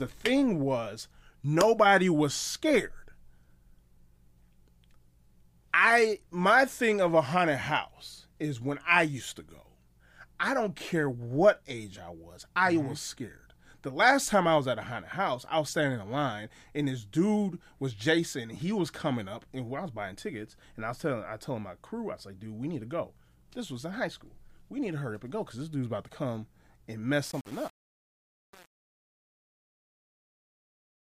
the thing was nobody was scared. I my thing of a haunted house is when I used to go. I don't care what age I was, I mm-hmm. was scared. The last time I was at a haunted house, I was standing in line, and this dude was Jason. he was coming up, and I was buying tickets, and I was telling, I told my crew, I was like, "Dude, we need to go." This was in high school. We need to hurry up and go because this dude's about to come and mess something up. He raised that axe or knife, whatever, and, and